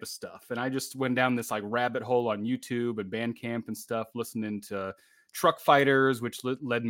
of stuff. And I just went down this like rabbit hole on YouTube and Bandcamp and stuff, listening to Truckfighters, which le- led